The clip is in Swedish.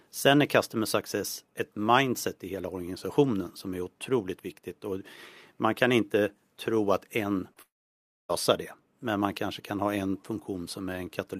Sen är Customer Success ett mindset i hela organisationen som är otroligt viktigt och man kan inte tro att en lösa det. Men man kanske kan ha en funktion som är en